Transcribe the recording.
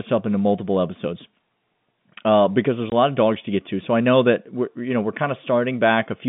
this up into multiple episodes. Uh, because there's a lot of dogs to get to. So I know that we're you know we're kind of starting back a few